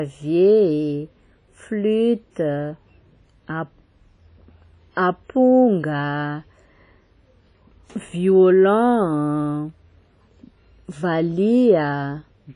klavie, fluite, a- amponga, violon, valiha,